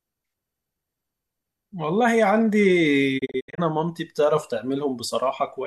والله عندي هنا مامتي بتعرف تعملهم بصراحة